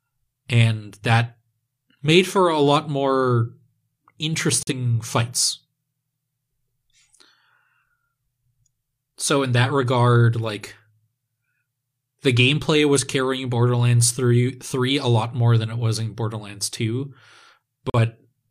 And that made for a lot more interesting fights. So in that regard, like the gameplay was carrying Borderlands 3, 3 a lot more than it was in Borderlands 2, but